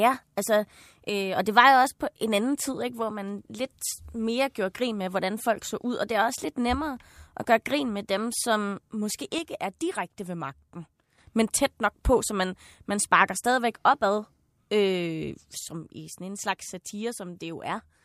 Altså, øh, og det var jo også på en anden tid, ikke, hvor man lidt mere gjorde grin med, hvordan folk så ud. Og det er også lidt nemmere at gøre grin med dem, som måske ikke er direkte ved magten, men tæt nok på, så man, man sparker stadigvæk opad øh, som i sådan en slags satire, som det jo er.